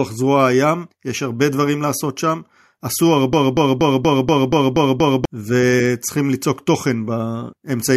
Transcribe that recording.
זרוע הים, יש הרבה דברים לעשות שם. עשו הרבה, וצריכים ליצוק תוכן באמצעים